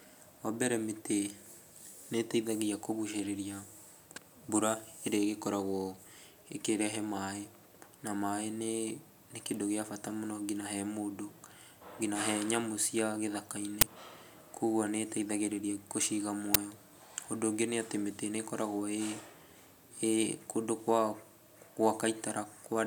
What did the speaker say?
Wa mbere, mĩtĩ nĩ ĩteithagia kũgucĩrĩria mbura ĩrĩa ĩgĩkoragwo ĩkĩrehe maaĩ. Na maaĩ nĩ kĩndĩ gĩa bata mũno ngina he mũndũ, ngina he nyamũ cia gĩthaka-inĩ. Kũguo nĩ ĩtaithagĩrĩria gũciiga muoyo. Ũndũ ũngĩ nĩ atĩ mĩtĩ nĩ ĩkoragwo ĩ kũndũ gwa gwaka ĩtara kwa